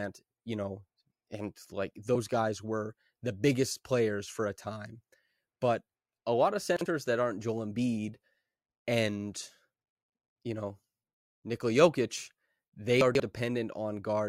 you know, and like those guys were the biggest players for a time but a lot of centers that aren't Joel Embiid and, you know, Nikola Jokic, they are dependent on guards